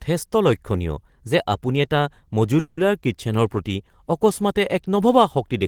যথেষ্ট লক্ষণীয় যে আপুনি এটা মডুলাৰ কিচ্ছেনৰ প্ৰতি অকস্মাতে এক নভবা আসক্তি